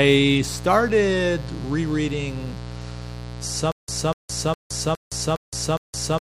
I started rereading some